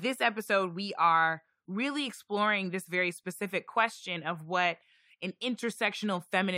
this episode, we are really exploring this very specific question of what an intersectional feminist